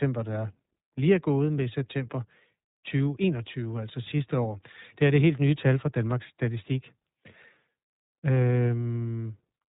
der lige er gået med september 2021, altså sidste år. Det er det helt nye tal fra Danmarks Statistik. Øhm,